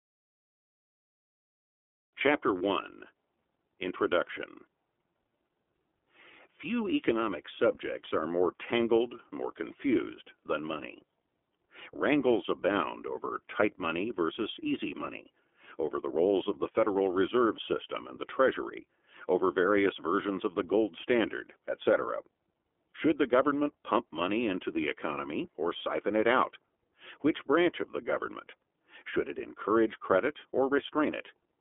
Chapter 1 Introduction Few economic subjects are more tangled, more confused than money. Wrangles abound over tight money versus easy money, over the roles of the Federal Reserve System and the Treasury, over various versions of the gold standard, etc. Should the government pump money into the economy or siphon it out? Which branch of the government? Should it encourage credit or restrain it?